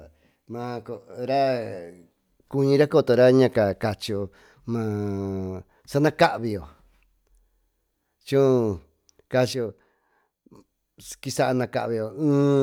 nacaa raá cuñira cotora ñaca cachiyo sana caabi yo choo cachiyo e cachiyo